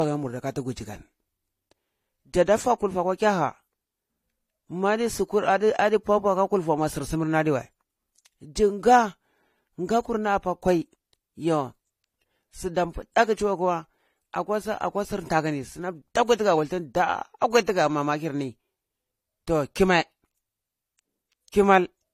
mur murda kati gijigan jada fa kulfu kwa kyaha madisu kur ad puaba ka kultu ma sil sumurni ma adiwa jinga, ga kurni apa kwai yo su dam dulai chuwa kuwa, akwa sur naku sunam dakwai tiga wultini daakwai tiga mamakir ni to kimei kimal